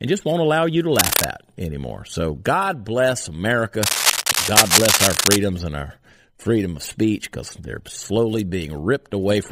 and just won't allow you to laugh at anymore. So God bless America. And God bless our freedoms and our freedom of speech because they're slowly being ripped away